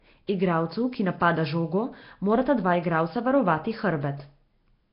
Igralcu, ki napada žogo, morata dva igralca varovati hrbet.